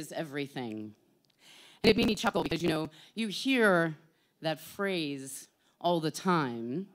is everything. And it made me chuckle because, you know, you hear that phrase all the time,